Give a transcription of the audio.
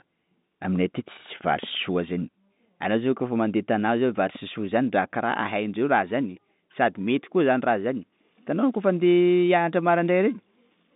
aminay aty tsisy vary sosoa zany, anô zô kôfa mandeha tanà zao zany vary sosoa zany raha karaha haindreo raha zany! sady mety koa zany raha zany! itanao kôfa handeha hianatra maraindray reny!